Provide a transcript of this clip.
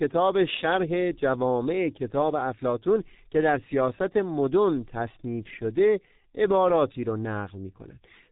کتاب شرح جوامع کتاب افلاتون که در سیاست مدن تصنیف شده عباراتی رو نقل می کنند